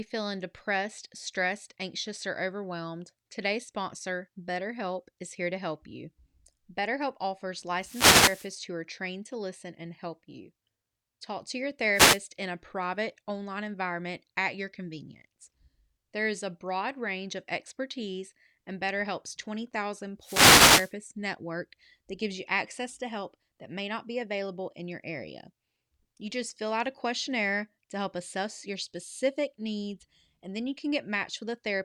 feeling depressed, stressed, anxious, or overwhelmed, today's sponsor, BetterHelp, is here to help you. BetterHelp offers licensed therapists who are trained to listen and help you. Talk to your therapist in a private online environment at your convenience. There is a broad range of expertise and BetterHelp's 20,000 plus therapist network that gives you access to help that may not be available in your area. You just fill out a questionnaire to help assess your specific needs, and then you can get matched with a